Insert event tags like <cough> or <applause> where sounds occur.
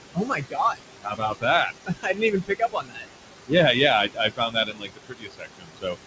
Oh my god! How about that? <laughs> I didn't even pick up on that. Yeah, yeah, I, I, found that in like the trivia section. So